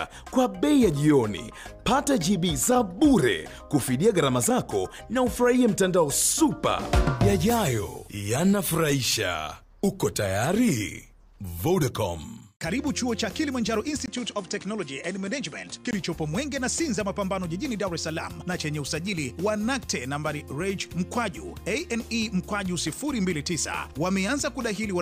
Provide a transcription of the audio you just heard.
kwa bei ya jioni. Pata GB za bure kufidia gharama zako na ufurahie mtandao super. Yajayo yanafurahisha. Uko tayari? Vodacom. Karibu chuo cha Kilimanjaro Institute of Technology and Management kilichopo Mwenge na Sinza Mapambano jijini Dar es Salaam na chenye usajili wa NACTE nambari REG mkwaju ane mkwaju 029 wameanza kudahili